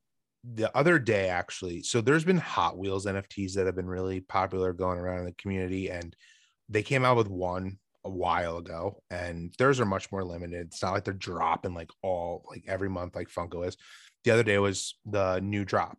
the other day, actually, so there's been Hot Wheels NFTs that have been really popular going around in the community, and they came out with one a while ago, and theirs are much more limited. It's not like they're dropping like all like every month like Funko is. The other day was the new drop,